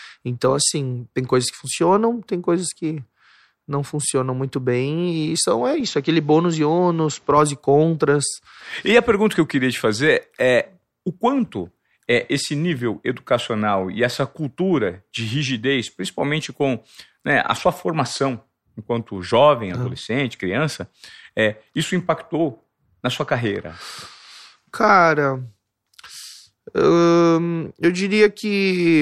Então, assim, tem coisas que funcionam, tem coisas que não funcionam muito bem e são é isso, aquele bônus e ônus, prós e contras. E a pergunta que eu queria te fazer é o quanto é esse nível educacional e essa cultura de rigidez, principalmente com né, a sua formação enquanto jovem, adolescente, criança, é, isso impactou na sua carreira? Cara, hum, eu diria que